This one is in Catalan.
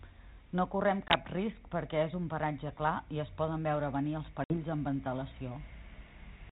No correm cap risc perquè és un paratge clar i es poden veure venir els perills amb antelació.